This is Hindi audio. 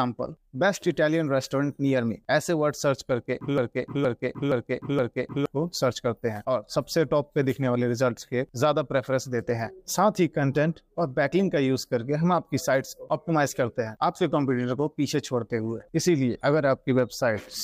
example best Italian restaurant near me ऐसे वर्ड सर्च करके लोग को सर्च करते हैं और सबसे टॉप पे दिखने वाले रिजल्ट के ज्यादा प्रेफरेंस देते हैं साथ ही कंटेंट और बैकलिंग का यूज करके हम आपकी साइट्स ऑप्टिमाइज करते हैं आपके कंप्यूटर को पीछे छोड़ते हुए इसीलिए अगर आपकी वेबसाइट